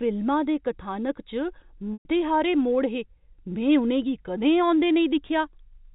फिल्मा दे कथानक च मते हारे मोड़ हे! में उ'नें गी कदें औंदे नेईं दिक्खेआ।